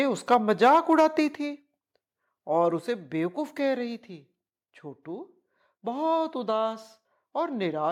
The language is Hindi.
उसका मजाक उड़ाती थी और उसे बेवकूफ़ कह रही थी छोटू बहुत उदास और निराश